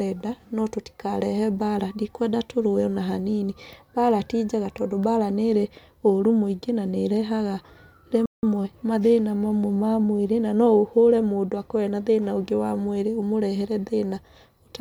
ũrenda, no tũtikarehe mbaara. Ndikwenda tũrũe ona hanini. Mbaara ti njega tondũ mbaara nĩ ĩrĩ ũũru mũingĩ, na nĩ ĩrehaga rĩmwe mathĩna mamwe ma mwĩrĩ, na no ũhũre mũndũ akorwo ena thĩna ũngĩ wa mwĩrĩ ũmũrehere thĩna